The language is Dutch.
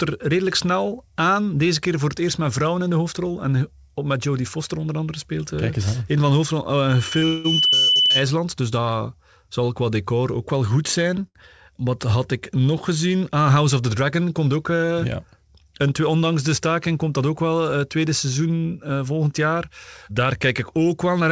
er redelijk snel aan. Deze keer voor het eerst met vrouwen in de hoofdrol. En op, met Jodie Foster onder andere speelt. Eh, kijk eens aan. Een van de hoofdrollen eh, gefilmd eh, op IJsland. Dus dat zal qua decor ook wel goed zijn. Wat had ik nog gezien? Ah, House of the Dragon komt ook. ja. En ondanks de staking komt dat ook wel tweede seizoen volgend jaar. Daar kijk ik ook wel naar